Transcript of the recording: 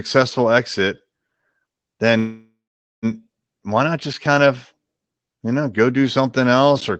successful exit, then why not just kind of, you know, go do something else or